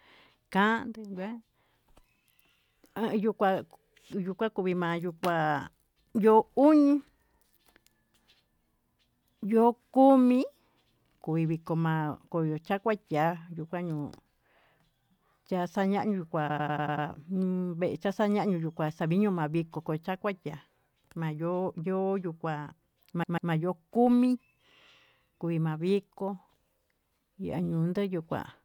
kande ngue ayuu kua, yuyu kua kuu yii mayuu kuá yo'ó uñi yo'ó komi uhi viko ma'a yui kacha chá yuu kua ño'o ya'a xa'a añee yuu kuá ñuu kua xañachi yuu kua xa'a, viño ma'a viko ko xacha xa'a mayo'o yo'o yuu kuá ma yo'o komi kui ma'a viko kuina viko ñayundu yuu kuá.